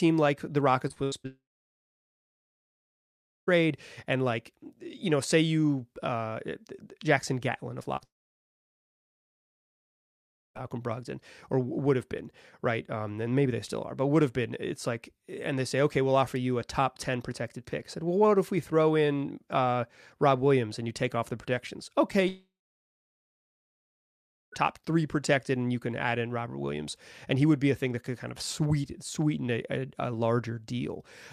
team like the Rockets was specifically trade. And, like, you know, say you, uh, Jackson Gatlin of Locked Malcolm Brogdon, or would have been, right? Um, and maybe they still are, but would have been. It's like, and they say, okay, we'll offer you a top 10 protected pick. I said, well, what if we throw in uh, Rob Williams and you take off the protections? Okay, top three protected, and you can add in Robert Williams. And he would be a thing something that could kind of sweeten sweeten a, a, a larger deal.